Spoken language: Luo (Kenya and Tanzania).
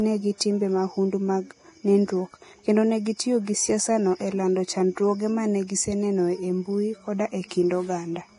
timbe mahundu mag nindruok, kendo ne gitiyo gi siasano e lando chandruoge ma ne giseneno e mbui koda e kind oganda.